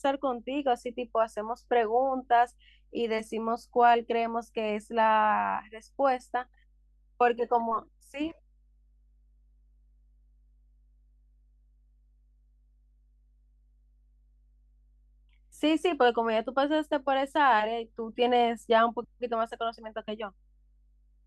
contigo, así tipo hacemos preguntas y decimos cuál creemos que es la respuesta, porque como sí, sí, sí, porque como ya tú pasaste por esa área y tú tienes ya un poquito más de conocimiento que yo.